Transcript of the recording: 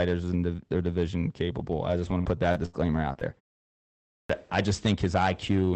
fighters in the, their division capable. I just want to put that disclaimer out there. But I just think his IQ